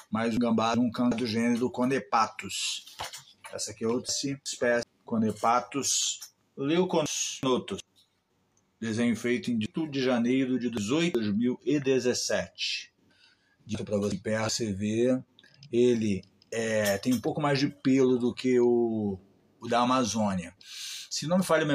mais um cangambá do gênero Conepatus. Essa aqui é outra espécie, Conepatus leuconotus. Desenho feito em 18 de janeiro de 2017. De perto para você ver, ele é, tem um pouco mais de pelo do que o, o da Amazônia. Se não me falha a